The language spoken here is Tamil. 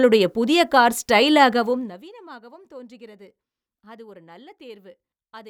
உங்களுடைய புதிய கார் ஸ்டைலாகவும் நவீனமாகவும் தோன்றுகிறது. அது ஒரு நல்ல தேர்வு, அதை